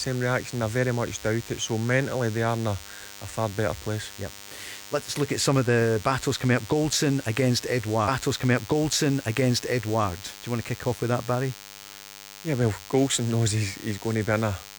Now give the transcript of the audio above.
same reaction. I very much doubt it. So mentally, they are in a, a far better place. Yep. Let's look at some of the battles coming up. Goldson against Edouard. Do you want to kick off with that, Barry? Yeah, well, Goldson knows he's, he's going to be in a,